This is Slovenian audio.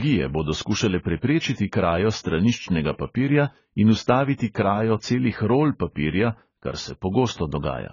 bodo skušale preprečiti krajo straniščnega papirja in ustaviti krajo celih rol papirja, kar se pogosto dogaja.